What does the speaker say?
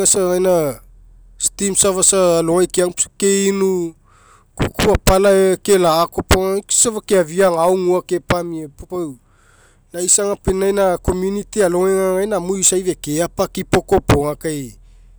isa gaina steam safa isa alogai keagu puo isa keinu, kuku apala kela'a kopoga aga ke keafia agao gua kepamia puo pau laisa aga pau inaina community alogai aga gaina amui pekeapa kipo kopoga kai,